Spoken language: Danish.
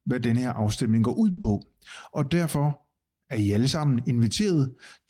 hvad den her afstemning går ud på. Og derfor er I alle sammen inviteret